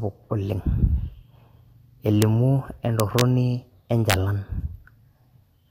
oleng, elimu entoroni enchalan,